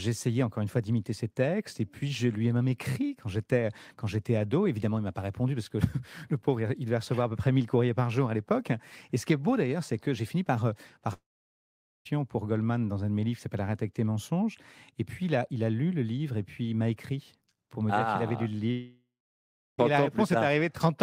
j'essayais encore une fois d'imiter ses textes, et puis je lui ai même écrit quand j'étais ado. Évidemment, il m'a pas répondu parce que le, pauvre, il devait recevoir à peu près 1000 courriers par jour à l'époque. Et ce qui est beau d'ailleurs, c'est que j'ai fini par, euh, par passion pour Goldman, dans un de mes livres qui s'appelle Arrête avec tes mensonges. Et puis, il a, il a lu le livre et puis il m'a écrit pour me dire qu'il avait lu ah, le livre. la réponse est arrivée 30